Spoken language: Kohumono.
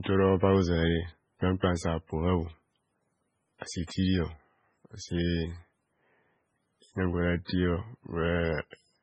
ntora ova ozare kpam kpam sa pa ohabh ase itiri ase nyan kwarate oraa